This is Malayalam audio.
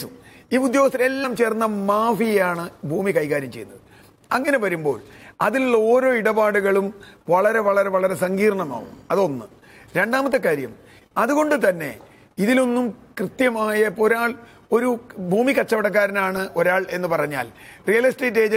ഈ ഉദ്യോഗസ്ഥരെല്ലാം ചേർന്ന മാഫിയയാണ് ഭൂമി കൈകാര്യം ചെയ്യുന്നത് അങ്ങനെ വരുമ്പോൾ അതിലുള്ള ഓരോ ഇടപാടുകളും വളരെ വളരെ വളരെ സങ്കീർണമാവും അതൊന്ന് രണ്ടാമത്തെ കാര്യം അതുകൊണ്ട് തന്നെ ഇതിലൊന്നും കൃത്യമായ ഒരാൾ ഒരു ഭൂമി കച്ചവടക്കാരനാണ് ഒരാൾ എന്ന് പറഞ്ഞാൽ റിയൽ എസ്റ്റേറ്റ് ഏജൻ്റ്